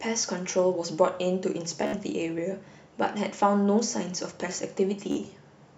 pest control was brought in to inspect the area but had found no signs of pest activity